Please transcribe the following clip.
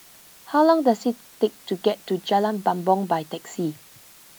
how long does it take to get to Jalan Bumbong by taxi